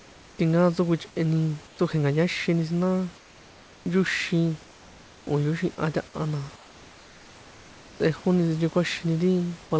tínka chrókjuichꞌeni chrókjuenka̱yáxini si na yóxin o̱ yóxihan taha na, tsꞌejoni sinchekuaxini ri